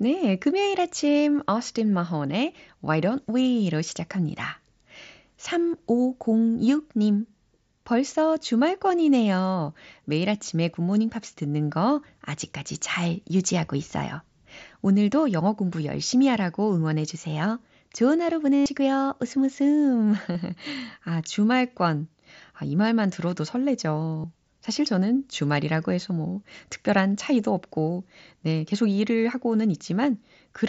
네, 금요일 아침 어스틴 마혼의 Why Don't We로 시작합니다. 3506님 벌써 주말권이네요. 매일 아침에 굿모닝 팝스 듣는 거 아직까지 잘 유지하고 있어요. 오늘도 영어 공부 열심히 하라고 응원해 주세요. 좋은 하루 보내시고요. 웃음 웃음. 아, 주말권. 아, 이 말만 들어도 설레죠. 사실 저는 주말이라고 해서 뭐 특별한 차이도 없고, 네, 계속 일을 하고는 있지만,